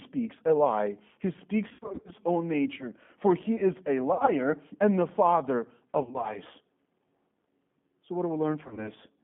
speaks a lie, he speaks from his own nature, for he is a liar and the father of lies. So, what do we learn from this?